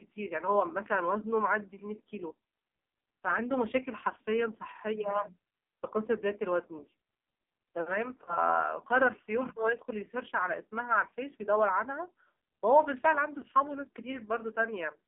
كتير يعني هو مثلا وزنه معدي ال 100 كيلو فعنده مشاكل حرفيا صحية في قصة زيادة الوزن دي تمام فقرر في يوم ان هو يدخل يسيرش على اسمها على الفيس ويدور عنها وهو بالفعل عنده اصحابه ناس كتير برضو تانية